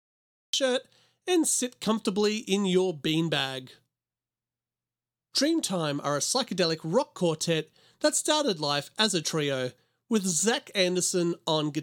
shirt and sit comfortably in your beanbag. Dreamtime are a psychedelic rock quartet that started life as a trio, with Zach Anderson on